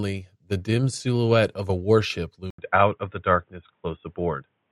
the dim silhouette of a warship loomed out of the darkness close aboard.